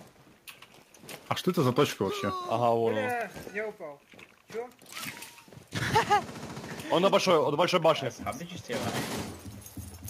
А что это за точка вообще? Ага, вон он. я упал. Чё? Он на большой, он на большой башне.